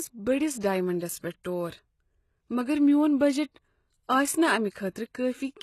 بٔڑس ڈایمنٛڈس پیٹھ ٹور، مگر میٚون بجٹ آسہ نہٕ امہ خٲطرٕ کٲفی